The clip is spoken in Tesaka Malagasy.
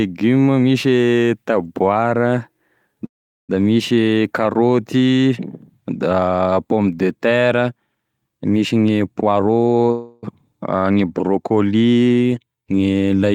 legioma: misy e taboara, da misy e karaoty, da pomme de terra, misy gne poireau, gne broccoli, gne